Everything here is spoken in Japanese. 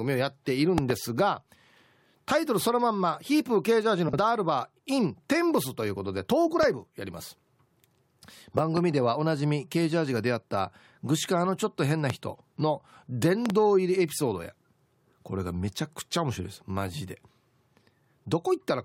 組をやっているんですがタイトルそのまんまヒープケジャージのダールバー in テンブスということでトークライブやります番組ではおなじみケージャージが出会った具志川のちょっと変な人の殿堂入りエピソードやこれがめちゃくちゃ面白いですマジでどこ行ったら